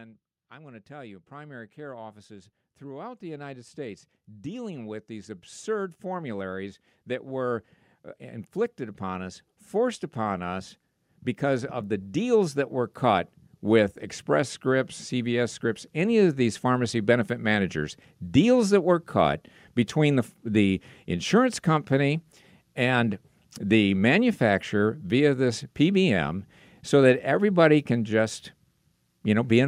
And I'm going to tell you, primary care offices throughout the United States dealing with these absurd formularies that were uh, inflicted upon us forced upon us because of the deals that were cut with Express Scripts, CVS Scripts, any of these pharmacy benefit managers, deals that were cut between the, the insurance company and the manufacturer via this PBM so that everybody can just, you know, be an